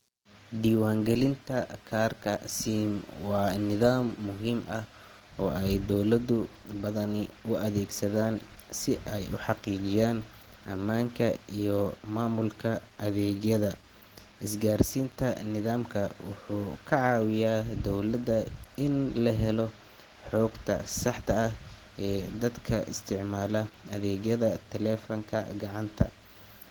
Diiwaangelinta kaarka SIM waa nidaam muhiim ah oo ay dowlado badani u adeegsadaan si ay u xaqiijiyaan ammaanka iyo maamulka adeegyada isgaarsiinta. Nidaamkan wuxuu ka caawiyaa dowladda in la helo xogta saxda ah ee dadka isticmaala adeegyada taleefanka gacanta,